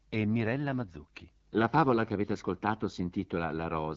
e Mirella Mazzucchi. La favola che avete ascoltato si intitola La Rosa